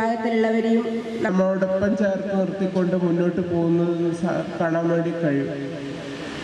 വിഭാഗത്തിലുള്ളവരെയും നമ്മളോടൊപ്പം ചേർത്ത് നിർത്തിക്കൊണ്ട് മുന്നോട്ട് പോകുന്നത് കാണാൻ വേണ്ടി കഴിയും